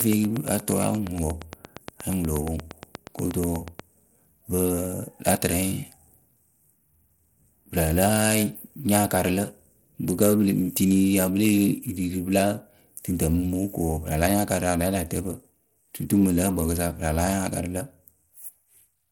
fɨ la tʊ yo ŋuŋ wɔɔ, anyɩŋ wǝ loo poŋ. Kɨto pɨ taa tɨrɛ pɨ laa la nya aka rǝ lǝ. ŋpɨ kǝ́ pɨ tini ya pɨ lée ri rǝ pɨlǝ tɨŋtǝǝmumuŋ ko wɔɔ, pɨ laa láa nya aka rǝ ariariatǝpǝ. tutu mǝŋ lǝ̌ ǝkpǝǝkǝsa pɨ laa láa nya aka rɨ lǝ.